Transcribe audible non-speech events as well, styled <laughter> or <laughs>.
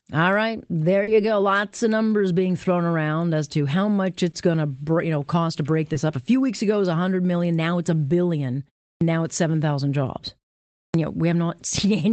All right, there you go. Lots of numbers being thrown around as to how much it's going to, you know, cost to break this up. A few weeks ago it was 100 million, now it's a billion, and now it's 7,000 jobs. And yet we have not <laughs> seen any